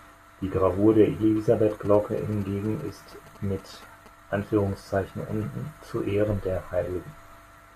Die Gravur der Elisabeth-Glocke hingegen ist mit "„Zu Ehren der hl.